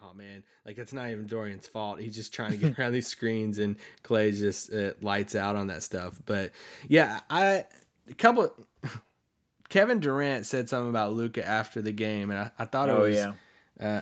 oh man, like that's not even Dorian's fault. He's just trying to get around these screens, and Clay just uh, lights out on that stuff. But yeah yeah, I a couple. Kevin Durant said something about Luka after the game, and I, I thought oh, it was. Yeah. Uh,